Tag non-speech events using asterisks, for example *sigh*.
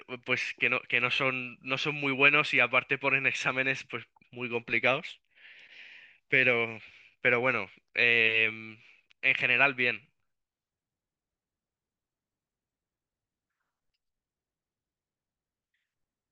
pues que no, que no son, no son muy buenos y aparte ponen *laughs* exámenes pues muy complicados. Pero, pero bueno, em, en general bien.